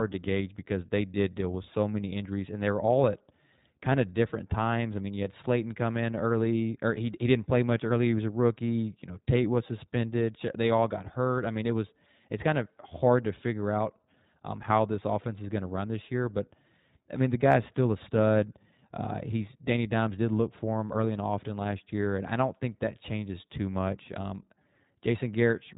to gauge because they did deal with so many injuries and they were all at kind of different times. I mean, you had Slayton come in early, or he, he didn't play much early. He was a rookie. You know, Tate was suspended. They all got hurt. I mean, it was it's kind of hard to figure out um, how this offense is going to run this year. But I mean, the guy's still a stud. Uh, he's Danny Dimes did look for him early and often last year, and I don't think that changes too much. Um, Jason Garrett's